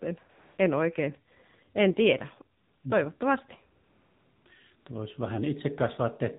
en oikein, en tiedä. Mm. Toivottavasti. Voisi vähän itse kasvaa tehtävän